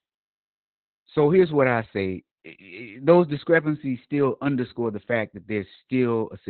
So here's what I say those discrepancies still underscore the fact that there's still a